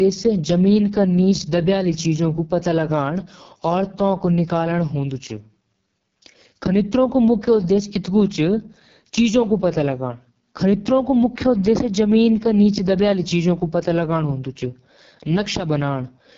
एक मशीन होली जैं म बर्तन धोणु होलु। बर्तन अंदर रखदु, फिर पानी और डिटर्जेंट डालदु। मशीन अंदर गर्म पानी छिड़कदु और गंदगी साफ करदु। बाद म साफ पानी स बर्तन धोदी और